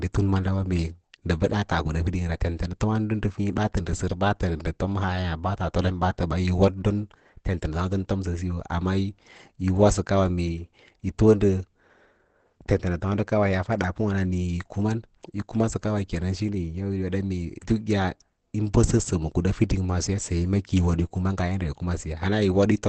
tun maadawe meendə bə daa kaah kinda fiding ra, tentenato waãdo nən fiĩ ɓaatə ndə sər ɓaatə nɗə fom haniya ate wa yi wood don tentena ndə tomsə siyo yi wodsə kawa mee pə yi haa ten ten a to wǎǎdo kaare yaa faɗa pǒǒ dǎǎn i yi kuma kawa shine mee yi weda mee duk yaa yi n bədsəsə ma kuda fiding ya saye ma kiyi wod ya